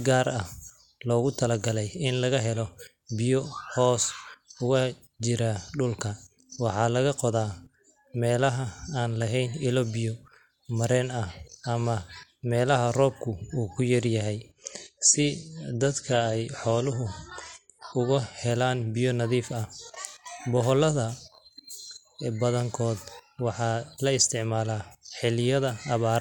gaar ah loogu talagalay in laga helo biyo hoos uga jira dhulka. Waxa laga qodayaa meelaha aan lahayn ilo biyo mareen ah ama meelaha roobku ku yar yahay si dadka iyo xooluhu uga helaan biyo nadiif ah. Boholaha badankooda waxaa la isticmaalaa xilliyada abaaraha